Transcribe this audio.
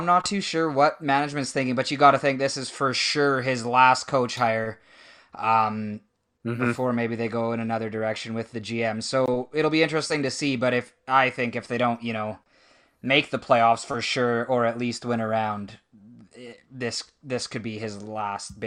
not too sure what management's thinking, but you got to think this is for sure his last coach hire. Um, mm-hmm. Before maybe they go in another direction with the GM, so it'll be interesting to see. But if I think if they don't, you know, make the playoffs for sure, or at least win around, eh, this this could be his last